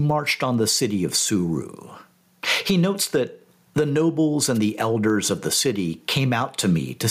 marched on the city of Suru. He notes that the nobles and the elders of the city came out to me to